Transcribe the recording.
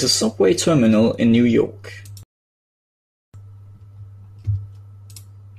a subway terminal in New York.